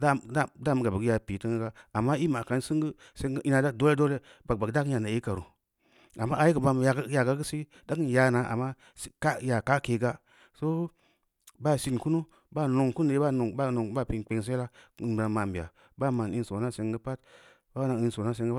ga piiyaa tamu’u ga’a amma ‘i’ ma’a ka’an sen ga sen gə ina’a da’a ya dole-dole ba’ak ba’ak inda’a kən ya’an karu’u ammaayi kə ma’an nea ya’a ga-yaa gə da’a ka’n yana’ amma sit ka’a ya’a ka’a ké ga’a sp ba’a sitkunu ba’a noʊn kən yebala, ba’a neʊn-ba’a noʊn ba’a piin kpeŋ sela’a an bera’a ma’an be’a ma’a an soná sen gə pa’at ba’a ma’a sona sen ga